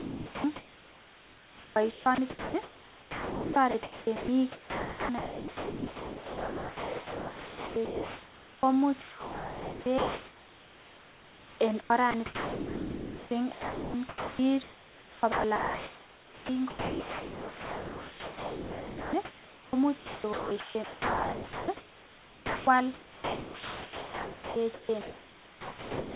missing' boisioniton ii amun toreti temik sana sana en temik chemiten komoswek chemotosiche beek ii komuch kokonoren beek en oraniton nyumnyum missing' amun kosir kobalat keringoik anan kosilangoshek en olanwany ii komuch kityok koboisien oraniton ii ak kwal poipushek chechang cheyechen asikoriben